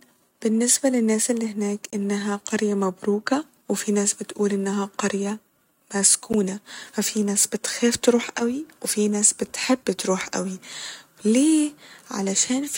باللنسبة للناس اللي هناك إنها قرية مبروكة وفي ناس بتقول إنها قرية مسكونة ففي ناس بتخاف تروح أوي و في ناس بتحب تروح أوي ليه ، عشان